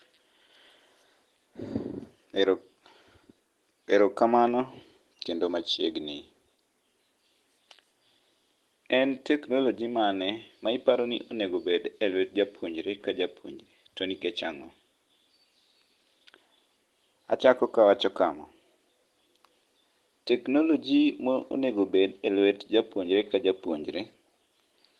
Erokamano kendo machiegni. En teknoloji mane ma iparo ni onego obed e lwet japuonjre ka japuonjre?,to nikech ang'o?. Achako kawacho kama, teknoloji ma onego obed e lwet japuonjre ka japuonjre